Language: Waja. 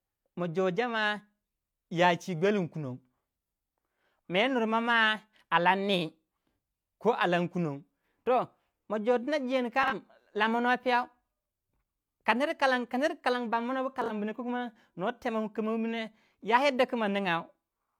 ma jor jama ya chwi gwelingin kunon. mo yi nurmamma a lang nyi ko kunon toh ba jo tina jendi kam lammno piyau kaner kalang bammo bne ko kuma kano temakamunbune ya yadda ku maningau